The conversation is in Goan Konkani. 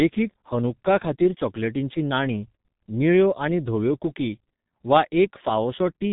देखीक, हनुक्काखातीर चॉकलेटींचीं नाणीं, निळ्यो आनी धव्यो कुकी, वा एक फावोसो टी